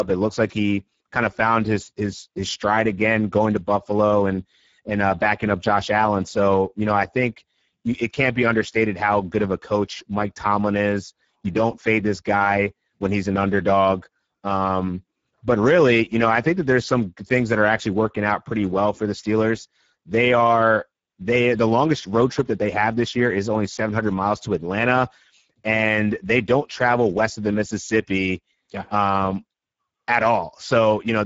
It looks like he kind of found his his his stride again, going to Buffalo and and uh, backing up Josh Allen. So you know I think you, it can't be understated how good of a coach Mike Tomlin is. You don't fade this guy when he's an underdog. Um, but really, you know, I think that there's some things that are actually working out pretty well for the Steelers. They are they the longest road trip that they have this year is only 700 miles to Atlanta, and they don't travel west of the Mississippi. Yeah. Um, at all. So you know,